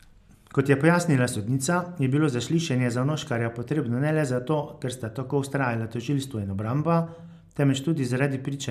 Kot je pojasnila sodnica, je bilo zaslišanje Zanoškarja potrebno ne le zato, ker sta tako vztrajala tožilstvo in obramba, temveč tudi zaradi